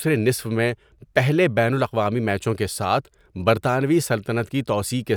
نصف میں پہلے بین الاقوامی میچوں کے ساتھ برطانوی سلطنت کی توسیع کے